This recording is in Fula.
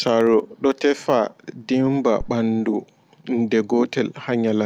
Ɓosaaru ɗo tefa dimɓa ɓanndu nde gotel haa nyalaande.